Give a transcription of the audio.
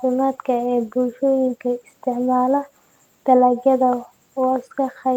caafimaadka ee bulshooyinka isticmaala dalagyada wasakhaysan.